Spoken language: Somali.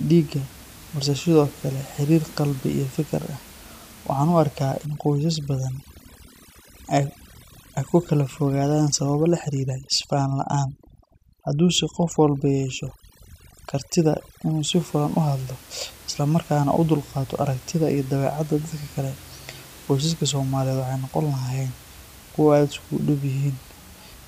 dhiigga balse sidoo kale xidhiidh qalbi iyo fikir ah. Waxaan u arkaa in qoysas badan ay ku kala fogaadaan sababo la xiriira isfahan la’aan, hadduu se qof walba yeesho kartida inuu si furan u hadlo isla markaana u dulqaato aragtida iyo dabeecadda dadka kale, qoysaska Soomaaliyeed waxay noqon lahaayeen kuwo aad isugu dhowyihiin,